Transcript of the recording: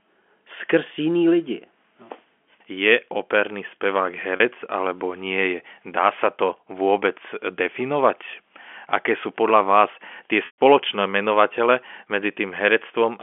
skrz jiný lidi. No. Je operný spevák herec alebo nie je? Dá se to vůbec definovat? Aké jsou podle vás ty společné menovatele mezi tím herectvom